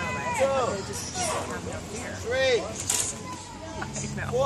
know, right? Two. Three.